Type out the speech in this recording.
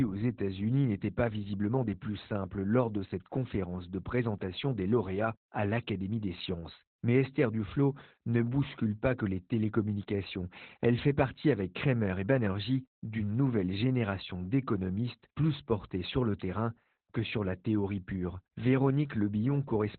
aux États-Unis n'était pas visiblement des plus simples lors de cette conférence de présentation des lauréats à l'Académie des sciences. Mais Esther Duflo ne bouscule pas que les télécommunications. Elle fait partie avec Kramer et Banerjee d'une nouvelle génération d'économistes plus portés sur le terrain que sur la théorie pure. Véronique Lebillon, correspondante